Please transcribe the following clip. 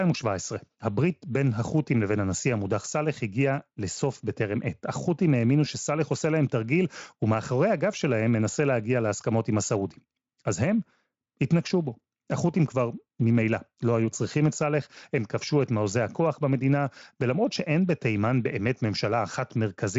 ב-2017, הברית בין החות'ים לבין הנשיא המודח סאלח הגיע לסוף בטרם עת. החות'ים האמינו שסאלח עושה להם תרגיל, ומאחורי הגב שלהם מנסה להגיע להסכמות עם הסעודים. אז הם התנגשו בו. החות'ים כבר ממילא לא היו צריכים את סאלח, הם כבשו את מעוזי הכוח במדינה, ולמרות שאין בתימן באמת ממשלה אחת מרכזית